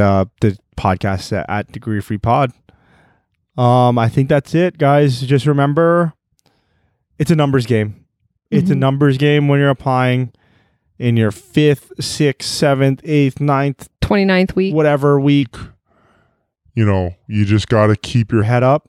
uh, the podcast at, at Degree Free Pod. Um, I think that's it, guys. Just remember it's a numbers game. It's mm-hmm. a numbers game when you're applying in your fifth, sixth, seventh, eighth, ninth, 29th week, whatever week you know, you just got to keep your head up.